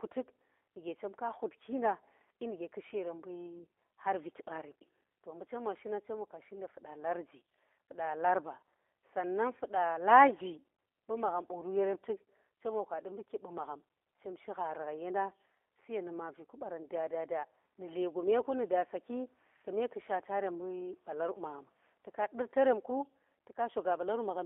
wa shi nang chem wa ka shi nda fude larji fuda larba sannan fuda laji mbu magham bu wut yerem tuk chem shi ghari ghai yenda su yen nu maavi kubaran da da da nu dle gume ku nu dasa li kune ku shwata rem mbu balar bu magham. tu ka duk terem ku tu ka shoga balar bu magham